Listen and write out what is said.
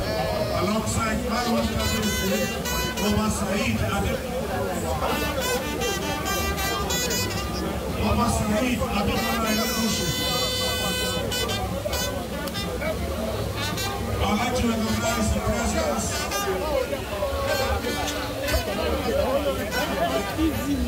alongside my Kábíyèsí. Oba Said Oba Said I'd like to recognize the presence